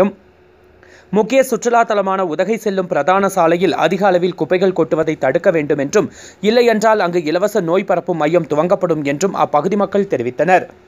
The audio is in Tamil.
முக்கிய சுற்றுலா தலமான உதகை செல்லும் பிரதான சாலையில் அதிக அளவில் குப்பைகள் கொட்டுவதை தடுக்க வேண்டும் என்றும் இல்லையென்றால் அங்கு இலவச நோய் பரப்பும் மையம் துவங்கப்படும் என்றும் அப்பகுதி மக்கள் தெரிவித்தனர்